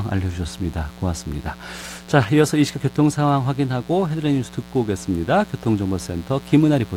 알려주셨습니다. 고맙습니다. 자, 이어서 이 시각 교통 상황 확인하고 헤드라인 뉴스 듣고 오겠습니다. 교통정보센터 김은아